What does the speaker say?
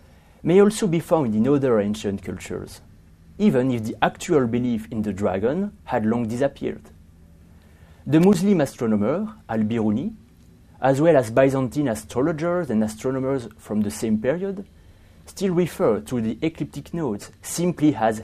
may also be found in other ancient cultures even if the actual belief in the dragon had long disappeared. The Muslim astronomer Al-Biruni, as well as Byzantine astrologers and astronomers from the same period, still refer to the ecliptic nodes simply as